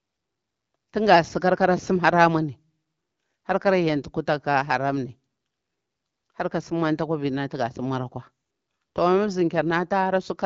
tin ga sikar kara sim haramun ni, har kara yanti kutagu kah a haramun ni, harka si nmunta kwa viti ga si murkwa. Toh amah ma bzinkar nata hare su kal-